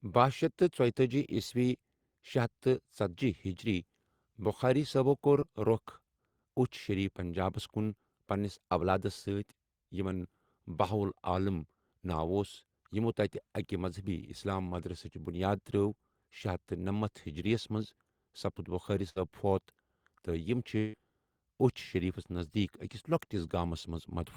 بہہَ شیتھ تہٕ ژۄیتأجی ،شے ہتھ تہٕ ژٔتجی ہجری ، بُخاری صٲبو کوٚر روٚخ اُچھ شریٖف پنجابس کُن، پنٕنِس اولادس سٕتی یمن بہَاعُ العاَلم ناو اوس یمو تَتہِ اکہِ مذہبی اِسلام مدرسٕچھ بُنیاد ترٲو شے ہتھَ تہٕ نمتھَ ہجریَس مَنٛز سپُدی بُخاری صٲب فوت تہٕ یمہٕ چھِ اُچھ شریٖفس نزدیٖک أکِس لوٚکٹِس گامس مَنٛز مدفوٗن۔